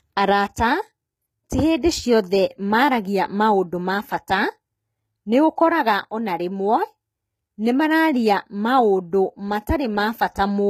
Arata, ti hĩndĩ ciothe maragia maũndũ ma bata, nĩũkoraga ona rĩmwe nĩ mararia maũndũ matarĩ ma bata